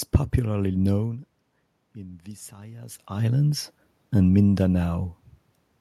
popularly known in Visayas Islands and Mindanao.